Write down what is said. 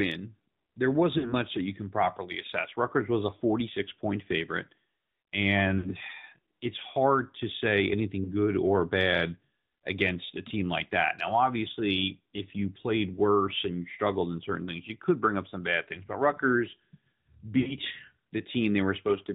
win, there wasn't much that you can properly assess. Rutgers was a 46 point favorite, and it's hard to say anything good or bad against a team like that. Now, obviously, if you played worse and you struggled in certain things, you could bring up some bad things. But Rutgers beat the team they were supposed to